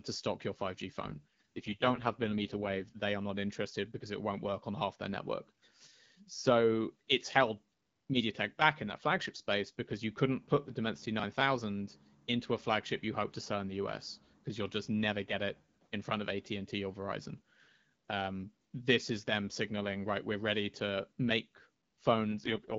to stock your 5G phone. If you don't have millimeter wave, they are not interested because it won't work on half their network. So it's held MediaTek back in that flagship space because you couldn't put the Dimensity 9000 into a flagship you hope to sell in the US because you'll just never get it in front of AT&T or Verizon. Um, this is them signaling, right, we're ready to make phones or